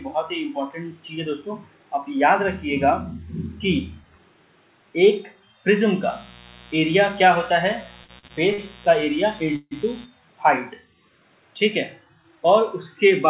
बहुत ही इंपॉर्टेंट चीज़ है दोस्तों आप याद रखिएगा कि एक प्रिज्म का एरिया क्या होता है बेस का एरिया इनटू हाइट ठीक है और उसके